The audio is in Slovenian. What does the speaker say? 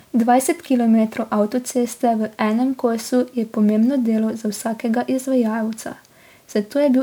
Dvajset kilometrov avtoceste v enem kosu je pomembno delo za vsakega izvajalca, zato je